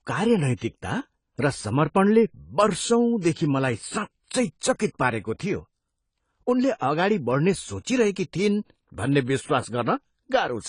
कार्य नैतिकता र समर्पणले वर्षौँदेखि मलाई साँच्चै चकित पारेको थियो, उनले अगाडि बढ्ने सोचिरहेकी थिइन् भन्ने विश्वास गर्न गाह्रो